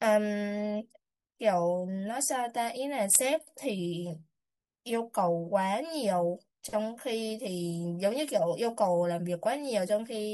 Ừm, kiểu nói sao ta ý là sếp thì yêu cầu quá nhiều trong khi thì giống như kiểu yêu cầu làm việc quá nhiều trong khi